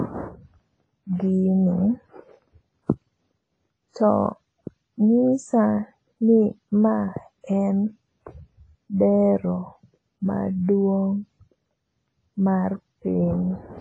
gini to nyisa ni ma en dero maduong' mar piny.